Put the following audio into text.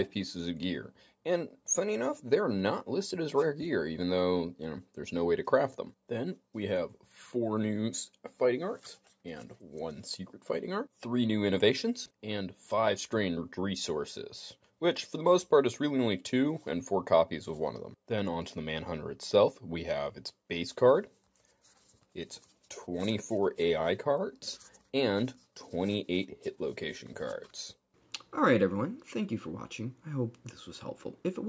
pieces of gear. And funny enough, they're not listed as rare gear, even though, you know, there's no way to craft them. Then we have four new fighting arts and one secret fighting art, three new innovations, and five strange resources, which for the most part is really only two and four copies of one of them. Then onto the Manhunter itself, we have its base card, its 24 AI cards, and 28 hit location cards. Alright everyone, thank you for watching. I hope this was helpful. If it